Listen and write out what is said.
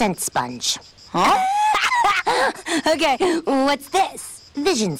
scent sponge. Huh? okay, what's this? Vision